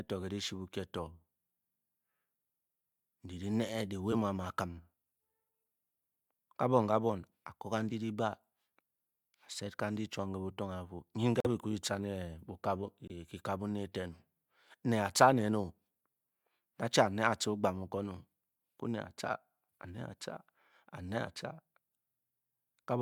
tī ke dichi bukie tō di nēē kirāng a’ma kim, kabwon kabwon a’koo ke andi di ba aket ka ndi chutom ké butong a’fu nya ke bi mu cha ne kika bunēē eten-o, da-chi a’nee a|cha a’ ca o-gba mu kwan-o ku néé a|cha áá néé- a’cha kabwon,